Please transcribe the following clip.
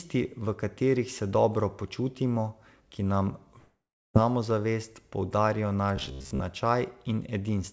Tisti, v katerih se dobro počutimo, ki nam samozavest, poudarijo naš značaj in